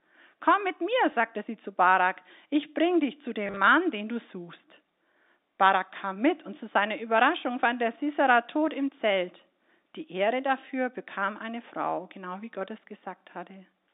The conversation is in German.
Komm mit mir, sagte sie zu Barak, ich bring dich zu dem Mann, den du suchst. Barak kam mit und zu seiner Überraschung fand er Sisera tot im Zelt. Die Ehre dafür bekam eine Frau, genau wie Gott es gesagt hatte.